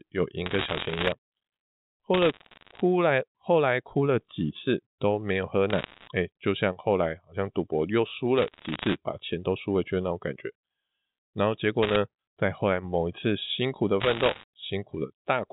有赢个小钱一样，后来哭来后来哭了几次都没有喝奶，哎，就像后来好像赌博又输了几次把钱都输回去那种感觉，然后结果呢，在后来某一次辛苦的奋斗，辛苦的大